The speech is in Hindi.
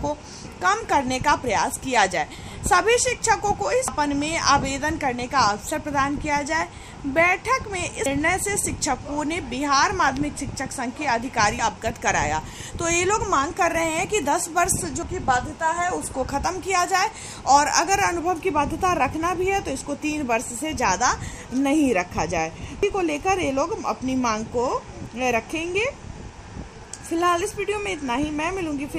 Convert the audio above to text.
को कम करने का प्रयास किया जाए सभी शिक्षकों को इस विज्ञापन में आवेदन करने का अवसर प्रदान किया जाए बैठक में इस निर्णय से शिक्षकों ने बिहार माध्यमिक शिक्षक संघ के अधिकारियों अवगत कराया तो ये लोग मांग कर रहे हैं कि 10 वर्ष जो की बाध्यता है उसको ख़त्म किया जाए और अगर अनुभव की बाध्यता रखना भी है तो इसको तीन वर्ष से ज़्यादा नहीं रखा जाए इसी को लेकर ये लोग अपनी मांग को रखेंगे फ़िलहाल इस वीडियो में इतना ही मैं मिलूंगी